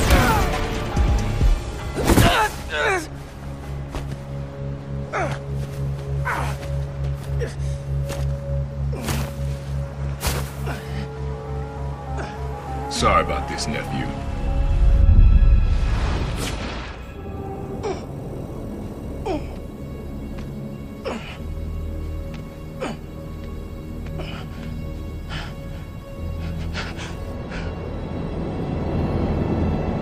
Sorry about this, nephew.